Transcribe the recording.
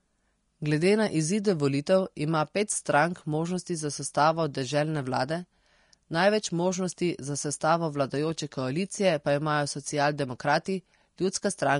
Glede na izide volitev ima pet strank možnosti za sestavo deželne vlade, največ možnosti za sestavo vladajoče koalicije pa imajo socialdemokrati, Ljudska